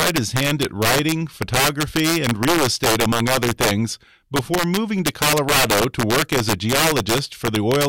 tried his hand at writing, photography, and real estate, among other things, before moving to Colorado to work as a geologist for the oil